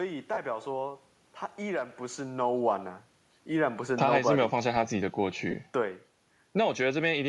以代表说，他依然不是 No One 啊，依然不是。他还是没有放下他自己的过去。对。那我觉得这边一定